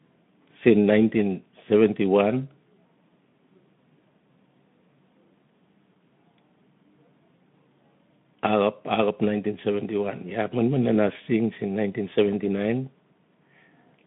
siin nineteen seventy one. axap-axap nineteen seventy one. laa manman ian asising siin nineteen seventy nine